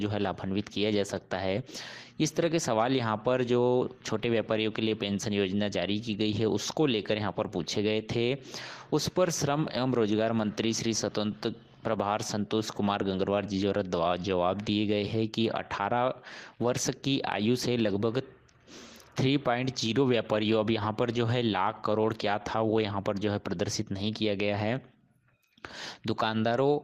जो है लाभान्वित किया जा सकता है इस तरह के सवाल यहाँ पर जो छोटे व्यापारियों के लिए पेंशन योजना जारी की गई है उसको लेकर यहाँ पर पूछे गए थे उस पर श्रम एवं रोजगार मंत्री श्री स्वतंत्र संत प्रभार संतोष कुमार गंगरवार जी द्वारा जवाब दिए गए हैं कि 18 वर्ष की आयु से लगभग थ्री पॉइंट जीरो व्यापारियों अब यहाँ पर जो है लाख करोड़ क्या था वो यहाँ पर जो है प्रदर्शित नहीं किया गया है दुकानदारों